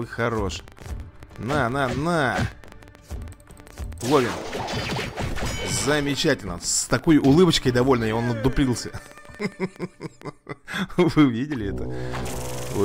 их хорош на, на, на Ловим. Замечательно. С такой улыбочкой довольный он надуплился. Вы видели это? Вы